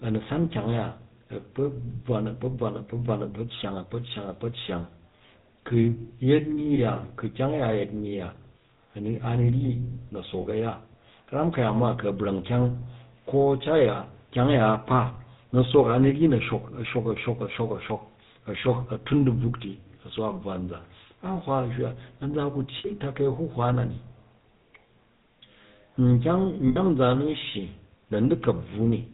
A nu san kyang a̱ ya a̱ kpa bvwan a̱ kpa̱ bvwan a̱ kpa bvwan a̱ kpa̱ cyang a̱ kpa cyang a̱ kpa̱ cyang, ku ku yet ryyi ya, ku kyang aya yet nyyi ya a nu nyyi na̱ sook a̱ ya ka̱ram ka̱yaan ma, ku a brank kyang ko a cat ya, kyang a̱ya kpa nosook a nu ryyi na̱ shok, a shok, a shok, a̱ shok, a shok, a̱ tun du̱bvwuk ti a̱ su wa bvwa a̱n za, a hwa u̱ hywa anza ku tyei takai a̱huhwa na ni, nkyang yam zaan n shyi da ni ka̱bvu ni